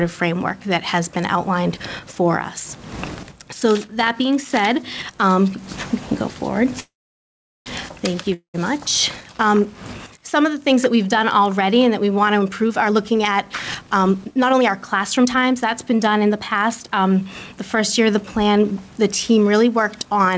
framework that has been outlined for us. So that being said, um, go forward. Thank you much. Um, some of the things that we've done already and that we want to improve are looking at um, not only our classroom times, that's been done in the past. Um, the first year of the plan, the team really worked on